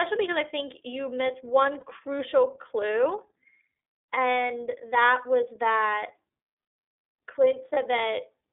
because I think you missed one crucial clue, and that was that Clint said that